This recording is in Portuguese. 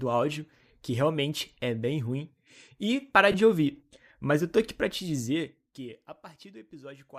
do áudio, que realmente é bem ruim, e para de ouvir. Mas eu tô aqui para te dizer que a partir do episódio